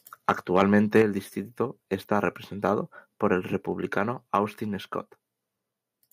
Actualmente el distrito está representado por el Republicano Austin Scott.